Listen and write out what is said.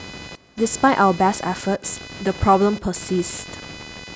despite our best efforts the problem persists